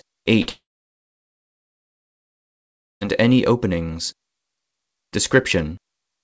8 and any openings. Description